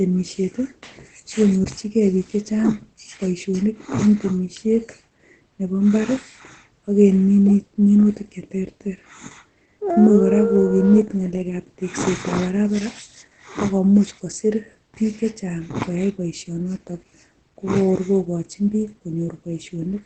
temishet, sikonyorjike biik che chang boisionik en temisiet nebo mbar ak en minutik che terter. Imuch kora kogimit ng'alekap teksetab barabara agomuch kosir biik che chang koyai boisionoto kokor kogochin biik konyor boisionik